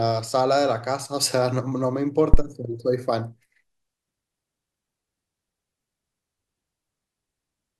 la sala de la casa, o sea, no, no me importa, soy soy fan.